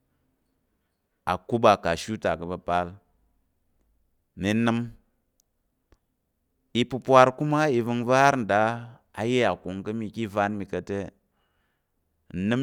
a kup akashu ta ka papal mi nim i pupar te i ven vu ka da i a iya kunkamikat ka van mi kat a nim